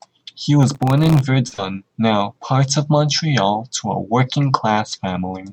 He was born in Verdun, now part of Montreal, to a working-class family.